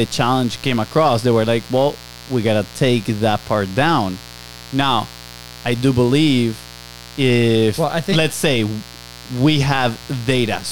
challenge came across, they were like, well, we got to take that part down. Now, I do believe if, well, I think- let's say, we have data